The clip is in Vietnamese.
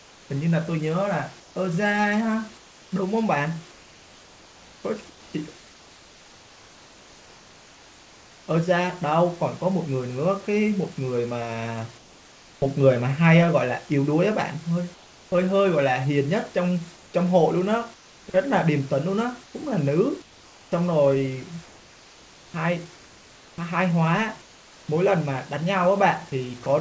hình như là tôi nhớ là Oza ha đúng không bạn có chị Oza đâu còn có một người nữa cái một người mà một người mà hay ờ, gọi là yếu đuối á bạn hơi hơi hơi gọi là hiền nhất trong trong hội luôn á rất là điềm tĩnh luôn á cũng là nữ xong rồi hai hai hóa mỗi lần mà đánh nhau á bạn thì có